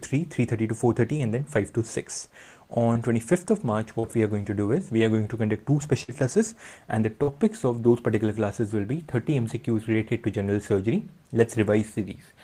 3, 3.30 to 4.30 and then 5 to 6. On 25th of March, what we are going to do is we are going to conduct two special classes and the topics of those particular classes will be 30 MCQs related to general surgery. Let's revise series